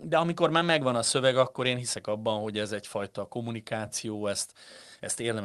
De amikor már megvan a szöveg, akkor én hiszek abban, hogy ez egyfajta kommunikáció, ezt, ezt